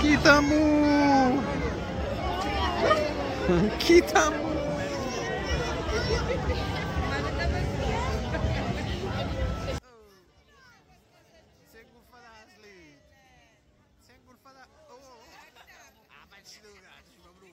Kitamu! Kitamu! Oh! Seguro falar, si è ingolfata oh, oh. oh. ah pezzi di cazzo ci fa